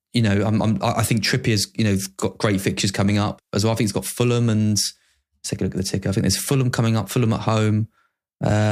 you know, I'm, I'm, i think Trippier's you know got great fixtures coming up as well. I think he's got Fulham and let's take a look at the ticker. I think there's Fulham coming up, Fulham at home, uh,